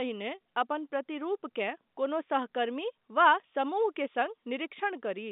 पहिने, अपन प्रतिरूपकेँ कोनो सहकर्मी वा समूह के सङ्ग निरीक्षण करी।